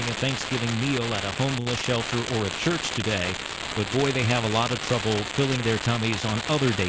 a Thanksgiving meal at a homeless shelter or a church today, but boy, they have a lot of trouble filling their tummies on other days